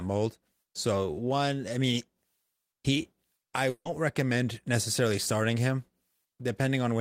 mold. So, one, I mean, he, I won't recommend necessarily starting him depending on when